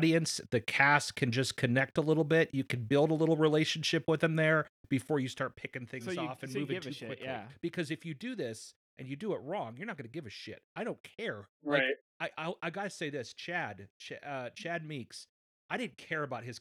audience, the cast can just connect a little bit. You can build a little relationship with them there before you start picking things so you, off and so moving too shit, quickly. Yeah. Because if you do this and you do it wrong, you're not going to give a shit. I don't care. Right. Like, I, I, I gotta say this, Chad, Ch- uh, Chad Meeks. I didn't care about his